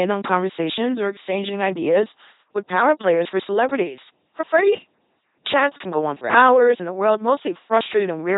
in on conversations or exchanging ideas with power players for celebrities for free. Chats can go on for hours, in a world mostly frustrated and